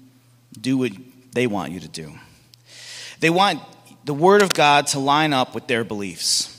do what they want you to do. They want the Word of God to line up with their beliefs.